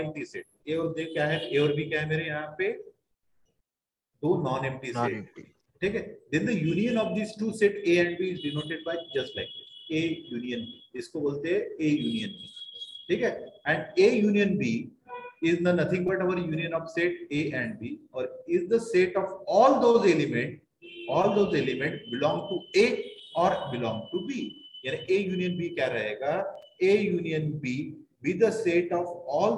T set A और B क्या है ए और बी क्या है मेरे यहाँ पे दो नॉन टी सेट ठीक है then the union of this two set A and B is denoted by just like A union इसको बोलते हैं ए यूनियन बी ठीक है and A union B is the nothing but our union of set A and B और is the set of all those element all those element belong to A और belong to B यानी ए union B क्या रहेगा A union B with the set of all